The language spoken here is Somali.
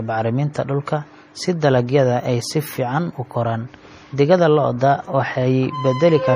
bacriminta dhulka si dalagyada ay si fiican u koraan. Digada lo’da waxay beddeli